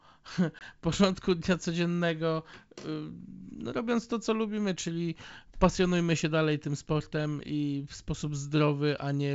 porządku dnia codziennego, e, no, robiąc to, co lubimy, czyli pasjonujmy się dalej tym sportem i w sposób zdrowy, a nie